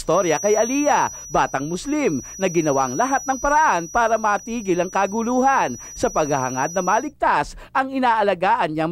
storya kay Aliyah, batang Muslim, na ginawa ang lahat ng paraan para matigil ang kaguluhan. Sa paghahangad na maligtas, ang inaalagaan niyang